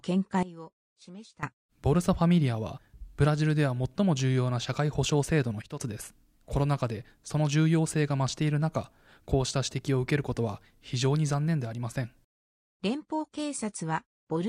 見解を示した。ボルサファミリアはブラジルでは最も重要な社会保障制度の一つです。コロナ禍でその重要性が増している中、こうした指摘を受けることは非常に残念でありません。連邦警察は、ボル